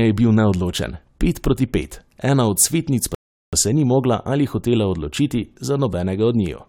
je bil neodločen, pet proti pet, ena od svetnic pa se ni mogla ali hotela odločiti za nobenega od njiju.